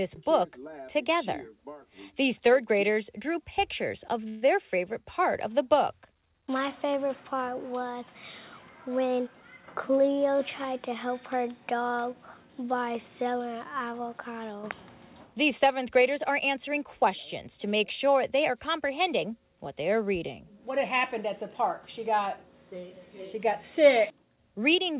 this book together. These third graders drew pictures of their favorite part of the book. My favorite part was when Cleo tried to help her dog by selling avocado. These seventh graders are answering questions to make sure they are comprehending what they are reading. What had happened at the park? She got sick. She got sick. Reading